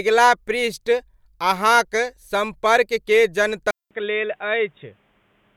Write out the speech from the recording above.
अगिला पृष्ठ अहाँक सम्पर्क केर जनतबक लेल अछि।